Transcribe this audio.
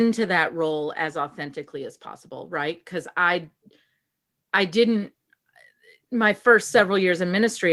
into that role as authentically as possible right because i i didn't my first several years in ministry